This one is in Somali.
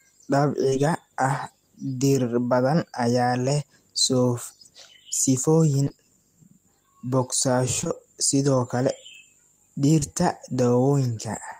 Dabiiciga ah Dhir badan ayaa leh sifooyin bogsasho, sidoo kale dhirta dawooyinka.